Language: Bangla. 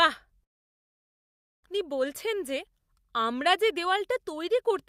বাহ্, আপনি বলছেন যে আমরা যে দেওয়ালটা তৈরি করতে